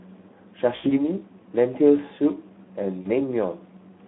Sashimi Lentil Soup and Naengmyeon